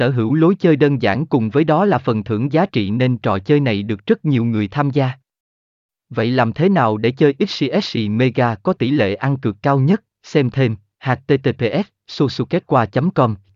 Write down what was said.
hữu lối chơi đơn giản cùng với đó là phần thưởng giá trị nên trò chơi này được rất nhiều người tham gia. Vậy làm thế nào để chơi XCSC Mega có tỷ lệ ăn cược cao nhất? Xem thêm https sosuketqua.com